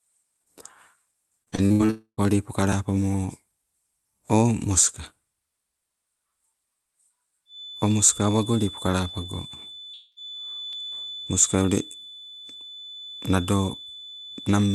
enimol lepo kalapamo o moska. O moska awego lepo kalapago, moska ule nado, nammee